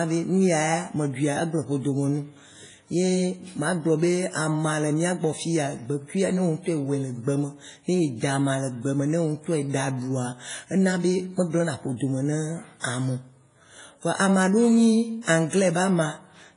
be nu ya ya me ɖuia, egble ƒodome num. Ye magblɔ be, ama le mìagbɔ fiya, gbekuia ne wò ŋtɔ ewɔe le gbe me. Ye eda ama le gbe me wò ŋtɔ eɖa ɖua, megblena ƒodo me ne ame o. Vɔa amaɖewo nyi anglai ba ma,